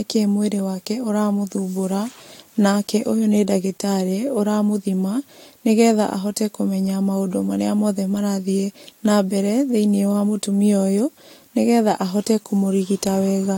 nĩkĩĩ mwĩrĩ wake ũramũthumbũra. Nake ũyũ nĩ ndagĩtarĩ ũramũthima nĩgetha ahote kũmenya maũndũ marĩa mothe marathiĩ na mbere thĩiniĩ wa mũtumia ũyũ, nĩgetha ahote Kũmũrigita wega.